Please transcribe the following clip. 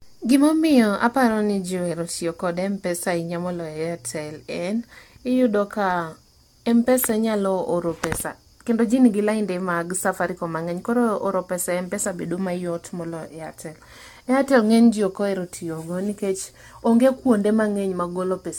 Gima omiyo aparoni jii ohero tiyo kod Mpesa ahinya moloyo Airtel en, iyudo ka Mpesa inyalo oro pesa kendo ji nigi lainde mag Safaricom mangeny koro oro pesa e Mpesa bedo mayot moloyo Airtel. Airtel ngeny jii ok ohero tiyo go nikech onge kuonde mangeny mar golo pesa